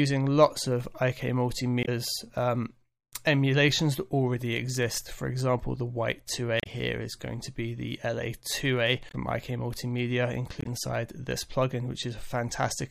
using lots of IK Multimedia's um, emulations that already exist. For example, the white 2A here is going to be the LA2A from IK Multimedia included inside this plugin, which is a fantastic